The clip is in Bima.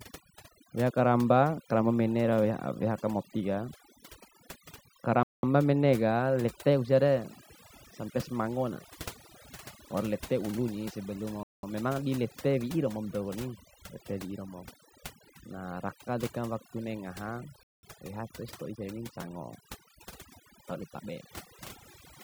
weha karamba, karamba mene rau weha aka motika karamba meneka leteku siare sampaisi mangona, waura lete uluni sebelum memang dilete wi'i romom badouni, lete romo. Na raka dekamu waktu ne'e ngaha wea satoi toi siani cango, tau ditabe.